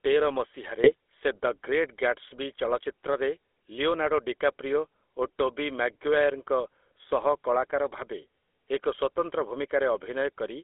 ତେର ମସିହାରେ ସେ 'ଦ ଗ୍ରେଟ୍ ଗ୍ୟାଟ୍‌ସବୀ' ଚଳଚ୍ଚିତ୍ରରେ ଲିଓନାର୍ଡ଼ୋ ଡିକାପ୍ରିଓ ଓ ଟୋବୀ ମାଗ୍ଵାୟାର୍‌ଙ୍କ ସହକଳାକାର ଭାବେ ଏକ ସ୍ୱତନ୍ତ୍ର ଭୂମିକାରେ ଅଭିନୟ କରି